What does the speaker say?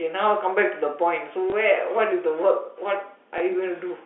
now come back to the point so where what is the work what are you going to do